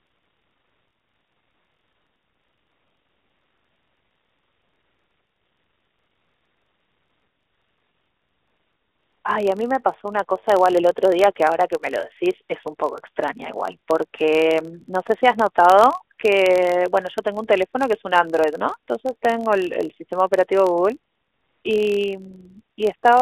Ay, a mí me pasó una cosa igual el otro día que ahora que me lo decís es un poco extraña igual, porque mm, no sé si has notado que, bueno, yo tengo un teléfono que es un Android, ¿no? Entonces tengo el, el sistema operativo Google y, mm, y